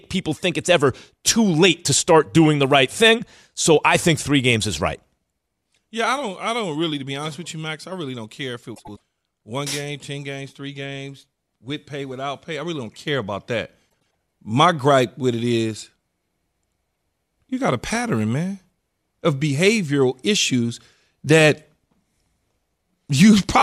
people think it's ever too late to start doing the right thing. So I think three games is right. Yeah, I don't. I don't really, to be honest with you, Max. I really don't care if it was one game, ten games, three games, with pay, without pay. I really don't care about that. My gripe with it is, you got a pattern, man, of behavioral issues that you